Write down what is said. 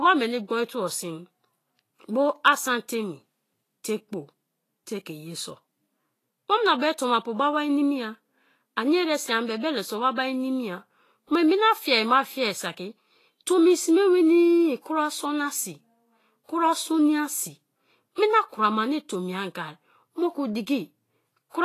wa meni gboi tuo sim bo asan temie te kpo te ke ye sor, omna be tonwa pu ma wai nimia kma in mina fiai ma fie saki tomi sme nwenii kwa sonosi, kwa soniasi, mina kwa ma ani tomi anga moku diki